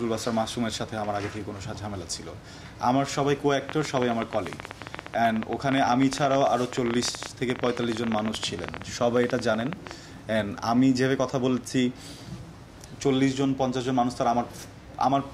বাসার মাসুমের সাথে আমার আগে থেকে কোনো ঝামেলা ছিল আমার সবাই কো অ্যাক্টর সবাই আমার কলিগ অ্যান্ড ওখানে আমি ছাড়াও আরও চল্লিশ থেকে পঁয়তাল্লিশ জন মানুষ ছিলেন সবাই এটা জানেন অ্যান্ড আমি যেভাবে কথা বলছি চল্লিশ জন পঞ্চাশ জন মানুষ তারা আমার আমার